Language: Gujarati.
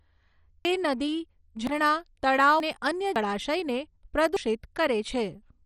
નદી, ઝરણા, તળાવ અને અન્ય જળાશયને પ્રદૂષિત કરે છે.